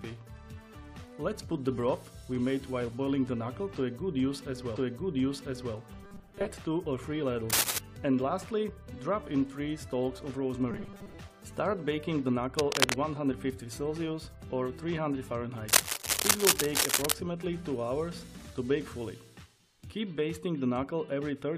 Let's put the broth we made while boiling the knuckle to a good use as well. Add 2 or 3 ladles. And lastly, drop in 3 stalks of rosemary. Start baking the knuckle at 150 Celsius or 300 Fahrenheit. It will take approximately 2 hours to bake fully. Keep basting the knuckle every 30